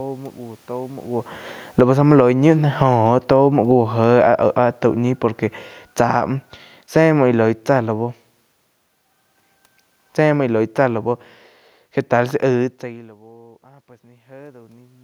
muo buó tau muo láu zá muo loig ñiu náh joh óh taig muo búo jéh áh tau ñi por que cha muo Zéh muo íh loig tsáh lau, Zé muo óh loig tsá lau que tal si ág tsái láu áh pues ni jé dau ni-ni